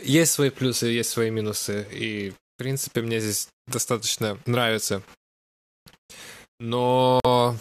есть свои плюсы, есть свои минусы, и в принципе мне здесь достаточно нравится. Но